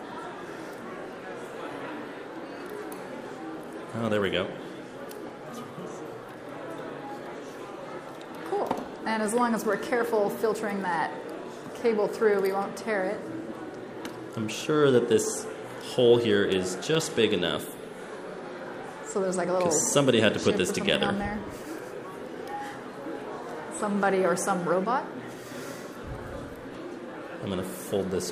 Oh, there we go. And as long as we're careful filtering that cable through, we won't tear it. I'm sure that this hole here is just big enough. So there's like a little. Somebody had to put this together. Somebody or some robot. I'm gonna fold this